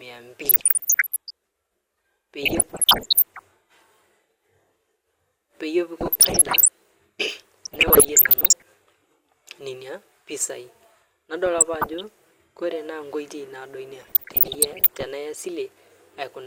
Mia mbili, peiye epukuu paida newayee nanuu nenia pisai nadol apaa Ajo kore naa nkoitei naodoo inia tiniyaa silee aikunaa